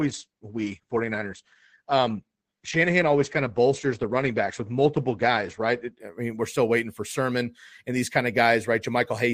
always, we 49ers, um, Shanahan always kind of bolsters the running backs with multiple guys, right? I mean, we're still waiting for Sermon and these kind of guys, right? JaMycal